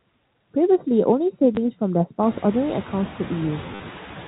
previously only savings from their Spouse's Ordinary accounts could be used